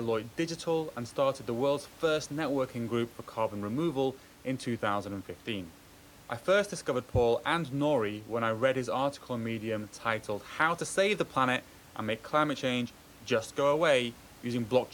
Deloitte Digital and started the world's first networking group for carbon removal in 2015. I first discovered Paul and Nori when I read his article on Medium titled How to Save the Planet and Make Climate Change Just Go Away Using